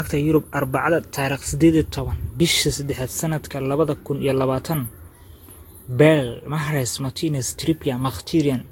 Cagta Yurub Arbacada tariq sideed iyo toban bisha sedaxaad sanadka labada kun iyo labatanaad Bale, Mahrez, Martinez, Trippier, Mkhitaryan